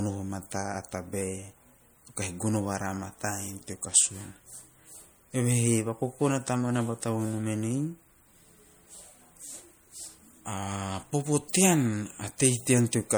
vamata a tabae a mata to kahi gono vara teo kasuana. Evehe vakokona tamuana bata vonom en a, a tei tean, a popo tean teo